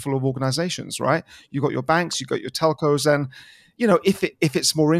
of organizations, right? You got your banks, you got your telcos, and you know if it, if it's more